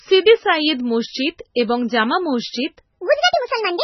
সিদি সাইয়েদ মসজিদ এবং জামা মসজিদ গুজরাটি মুসলমানদের